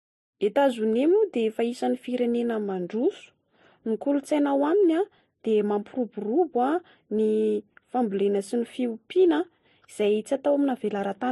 États-Unis moa de efa isan'ny firenena mandroso. Ny kolontsaina ao aminy a, dia mampiroborobo ny ny fambolena sy ny fiompiana izay tsy atao amina velaran-tany